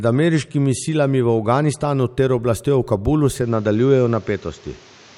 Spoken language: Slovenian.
ameriškimi silami v Afganistanu ter oblastjo v Kabulu se nadaljujejo napetosti.